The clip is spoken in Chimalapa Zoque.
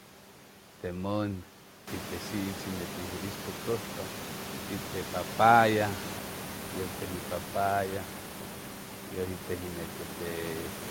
te mʉn y te sichi ney ispʉcʉjpa y te papaya yʉg teji papaya yʉji teji nete te este